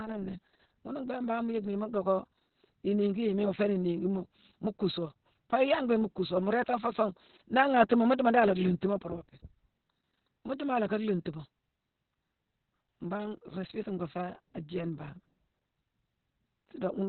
mbanane nnéé. Ghuuna mbhééké mbangh mu yick ni mu docka inéégi yééma iwoo fééni inéégi mu-mu kuusoo. Pabia yaala mbhiiké mu kuusu, mu réétangh foo songh, naa aghaatimo, mu diimoo ndiimo ndiiti ala lhiintimo puropi. Mu diimo ala ka lhiintimo. Mbangh rispitu ngoo féé a jééne mbangh. Fii-dock-nruu